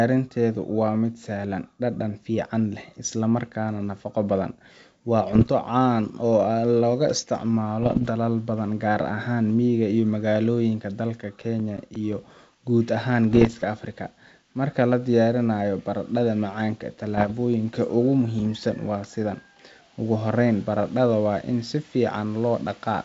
diyaarinteedu waa mid sahlan, dhadhan fiican leh, isla markaana nafaqo badan. Waa cunto caan ah oo laga isticmaalo dalal badan, gaar ahaan miyiga iyo magaalooyinka dalka Kenya iyo guud ahaan Geeska Afrika. Marka la diyaarinayo barandhada macaanka, talaabooyinka ugu muhiimsan waa sidan: Ugu horreyn, barandhada waa in si fiican loo dhaqaa